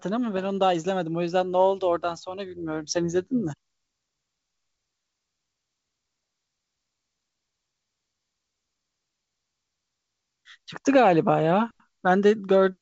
ama ben onu daha izlemedim. O yüzden ne oldu oradan sonra bilmiyorum. Sen izledin mi? Çıktı galiba ya. Ben de gördüm